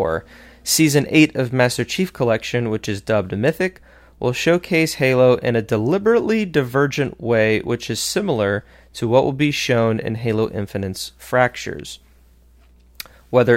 Season 8 of Master Chief Collection, which is dubbed Mythic, will showcase Halo in a deliberately divergent way, which is similar to what will be shown in Halo Infinite's Fractures. Whether